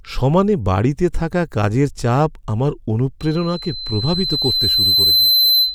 সমানে বাড়তে থাকা কাজের চাপ আমার অনুপ্রেরণাকে প্রভাবিত করতে শুরু করে দিয়েছে।